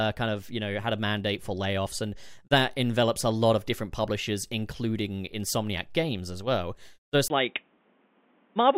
uh, kind of, you know, had a mandate for layoffs, and that envelops a lot of different publishers, including Insomniac Games as well. So it's like Marvel